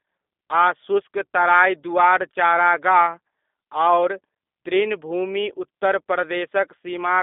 आ शुष्क तराइ दुआर चारागाह आओर तृणभूमि उत्तर प्रदेशक सीमाक